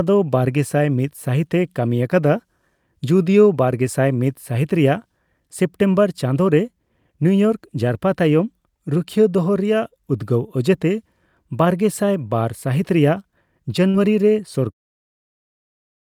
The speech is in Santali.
ᱫᱚ ᱵᱟᱨᱜᱮᱥᱟᱭ ᱢᱤᱫ ᱥᱟᱹᱦᱤᱛ ᱮ ᱠᱟᱹᱢᱤ ᱟᱠᱟᱫᱟ, ᱡᱩᱫᱤᱭᱳ ᱵᱟᱨᱜᱮᱥᱟᱭ ᱢᱤᱫ ᱥᱟᱹᱦᱤᱛ ᱨᱮᱭᱟᱜ ᱥᱮᱯᱴᱮᱢᱵᱚᱨ ᱪᱟᱸᱫᱳᱨᱮ ᱱᱤᱭᱩᱼᱤᱭᱚᱨᱠ ᱡᱟᱨᱯᱟ ᱛᱟᱭᱚᱢ ᱨᱩᱠᱷᱤᱭᱟᱹ ᱫᱚᱦᱚ ᱨᱮᱭᱟᱜ ᱩᱫᱜᱟᱹᱣ ᱚᱡᱮᱛᱮ ᱵᱟᱨᱜᱮᱥᱟᱭ ᱵᱟᱨ ᱥᱟᱹᱦᱤᱛ ᱨᱮᱭᱟᱜ ᱡᱟᱱᱩᱣᱟᱨᱤ ᱨᱮ ᱥᱚᱨᱠᱟᱨ ᱩᱰᱟᱹᱱᱟᱰᱟ ᱫᱚ